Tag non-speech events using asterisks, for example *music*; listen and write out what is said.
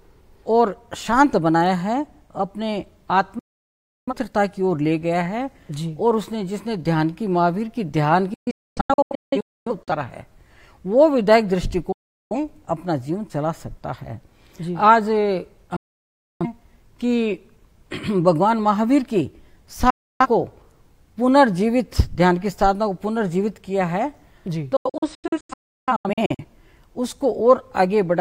और शांत बनाया है अपने आत्मा पवित्रता की ओर ले गया है और उसने जिसने ध्यान की महावीर की ध्यान की साधना को अपने जीवन में उतारा है वो विधायक दृष्टिकोण अपना जीवन चला सकता है जी। आज हम हैं कि *clears throat* भगवान महावीर की को पुनर्जीवित ध्यान की साधना को पुनर्जीवित किया है जी। तो उस साधना में उसको और आगे बढ़ाया